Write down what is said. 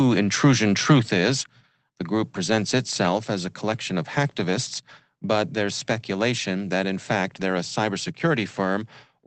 Intrusion Truth is. The group presents itself as a collection of hacktivists, but there's speculation that in fact they're a cybersecurity firm